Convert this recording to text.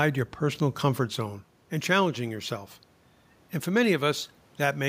your personal comfort zone and challenging yourself. And for many of us, that